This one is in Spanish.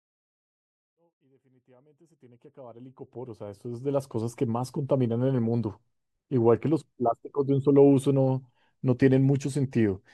No, y definitivamente se tiene que acabar el icopor, o sea, eso es de las cosas que más contaminan en el mundo. Igual que los plásticos de un solo uso no, no tienen mucho sentido,